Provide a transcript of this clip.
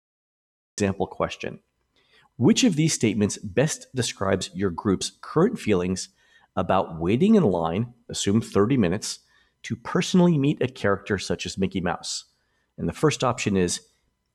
example question: Which of these statements best describes your group's current feelings about waiting in line? Assume 30 minutes to personally meet a character such as Mickey Mouse. And the first option is